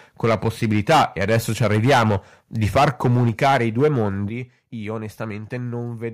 con la possibilità, e adesso ci arriviamo, di far comunicare i due mondi, io onestamente non vedo